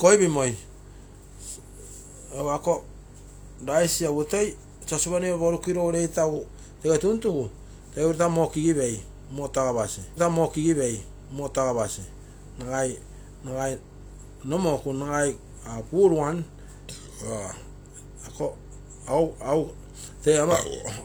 sauspan gere toi porukiro urei taa moo kigipei nagai nomoku, nagai full one ako moo kigipiro